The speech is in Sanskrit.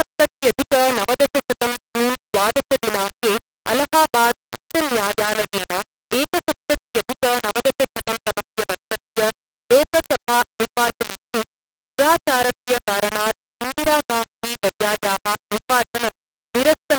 पञ्चसप्तत्यधिक नवदशशतं जून् द्वादश दिनाङ्के अलाहाबाद् उच्चन्यायालयेन, एकसप्तत्यधिक नवदशशतं तमस्य वर्षस्य लोकसभा निर्वाचनेषु दुराचारस्य कारणात् इन्दिरागान्धी वर्यायाः निर्वाचनं निरस्तमिति